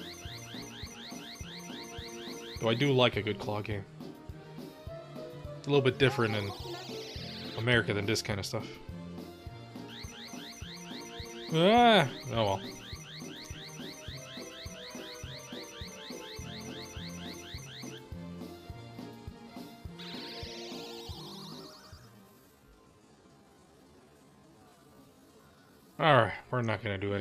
Though I do like a good claw game. It's a little bit different in America than this kind of stuff. Ah, oh well. Alright, we're not gonna do